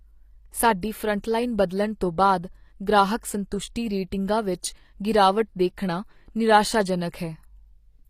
ਸਾਡੀ ਫਰੰਟਲਾਈਨ ਬਦਲਣ ਤੋਂ ਬਾਅਦ ਗ੍ਰਾਹਕ ਸੰਤੁਸ਼ਟੀ ਰੇਟਿੰਗਾਂ ਵਿੱਚ ਗਿਰਾਵਟ ਦੇਖਣਾ ਨਿਰਾਸ਼ਾਜਨਕ ਹੈ।